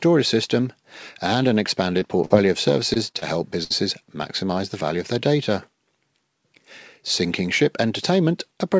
storage system, and an expanded portfolio of services to help businesses maximize the value of their data. Sinking Ship Entertainment, a